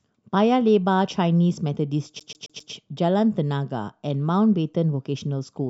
Paya Lebar Chinese Methodist Church Jalan Tenaga and Mountbatten Vocational School